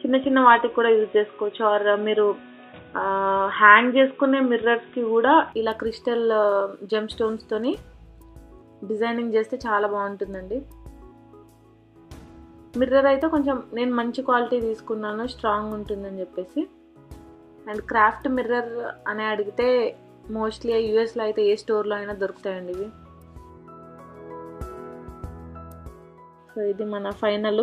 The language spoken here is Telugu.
చిన్న చిన్న వాటికి కూడా యూజ్ చేసుకోవచ్చు ఆర్ మీరు హ్యాంగ్ చేసుకునే మిర్రర్స్కి కూడా ఇలా క్రిస్టల్ జెమ్ స్టోన్స్తోని డిజైనింగ్ చేస్తే చాలా బాగుంటుందండి మిర్రర్ అయితే కొంచెం నేను మంచి క్వాలిటీ తీసుకున్నాను స్ట్రాంగ్ ఉంటుందని చెప్పేసి అండ్ క్రాఫ్ట్ మిర్రర్ అని అడిగితే మోస్ట్లీ యూఎస్లో అయితే ఏ స్టోర్లో అయినా దొరుకుతాయండి ఇవి సో ఇది మన ఫైనల్